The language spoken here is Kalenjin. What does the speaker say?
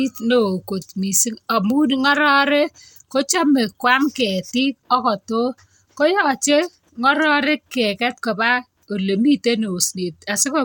neoo kot mising amun ng'ororek kochome kwaam ketik ak kotok ko yoche ngororek keket kobaa olemiten osnet